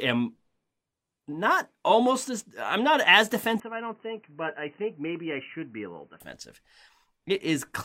am not almost as I'm not as defensive. I don't think, but I think maybe I should be a little defensive. It is